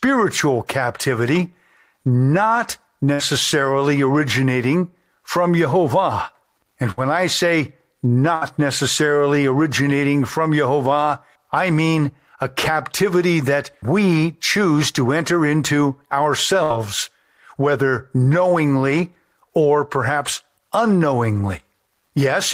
spiritual captivity, not necessarily originating from Jehovah. And when I say not necessarily originating from Jehovah, I mean a captivity that we choose to enter into ourselves, whether knowingly or perhaps unknowingly. Yes,